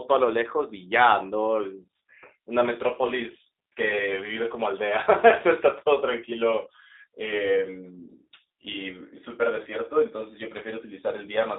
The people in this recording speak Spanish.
a lo lejos y ya, no es una metrópolis que vive como aldea. Eso está todo tranquilo eh, y súper desierto. Entonces yo prefiero utilizar el día más